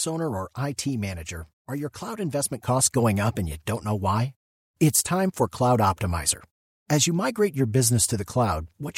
owner or IT manager, are your cloud investment costs going up and you don't know why? It's time for Cloud Optimizer. As you migrate your business to the cloud, what